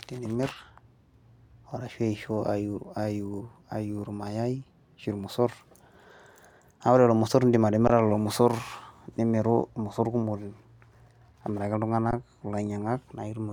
tenimir ashu eisho aiu aiu irmayai ashu irmosorr. Naa ore lelo mosorr naa indim atimira lelo mosor nimiru irmosorr kumok amirakii ltunganak ,ilainyiangak naa